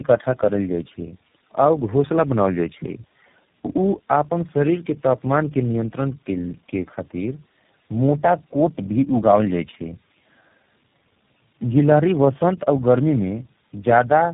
इकठा करेल जाएच्छे और घोषला बनाओल जाएच्छे। उ आपन सरीर के तप्मान के नियंतरन के खातिर मोटा कोट भी उगाओल जाएच्छे। गिलहरी वसंत और गर्मी में जादा